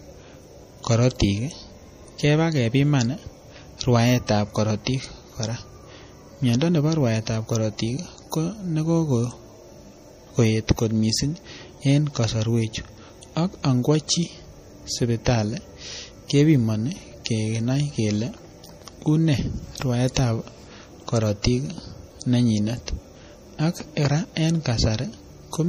korotik kebakebiman rwaetab korotik kora, miondo nebo rwaetab korotik ko nekokoet kot mising en kosorwechu, ak ingwochi sipitali kebimoni kenai kelee unee rwaetab korotik nenyinet ak kora en kasari